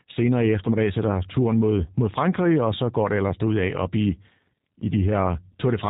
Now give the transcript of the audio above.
senere i eftermiddag sætter turen mod, mod Frankrig, og så går det ellers af op i, i de her Tour de